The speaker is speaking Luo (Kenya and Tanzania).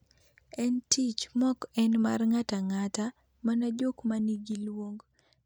en tich mok mar ng'ato ang'ata, mana jok mani gi luong